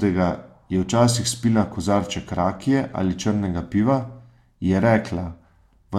je včasih spila kozarček rakije ali črnega piva, je rekla,